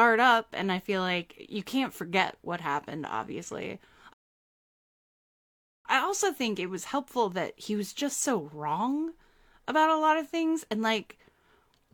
up, and I feel like you can't forget what happened. Obviously, I also think it was helpful that he was just so wrong about a lot of things, and like